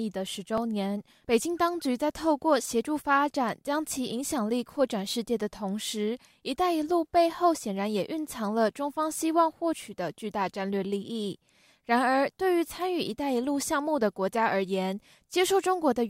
议的十周年。北京当局在透过协助发展，将其影响力扩展世界的同时，“一带一路”背后显然也蕴藏了中方希望获取的巨大战略利益。然而，对于参与“一带一路”项目的国家而言，接受中国的